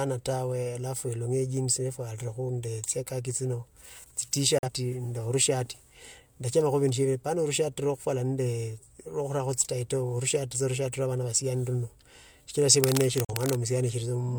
tawe halafu elongi ya jeans erwarekho nenda tsia khaki tsino tsitishati nenda orushati ndachamakho ebindu sinyana biena hibyo. Hapana orushati rwo khuepwala nende rwa khurakho tsititse orushati rwa abana batsiani runo sichira ise ndali nisiri omwana musiani shiri tsa